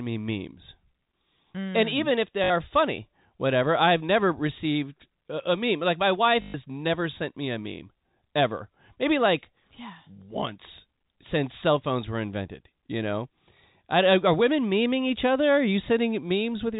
me memes. Mm. And even if they are funny, whatever, I've never received a, a meme. Like my wife has never sent me a meme ever. Maybe like yeah. once since cell phones were invented. You know, are women memeing each other? Are you sending memes with your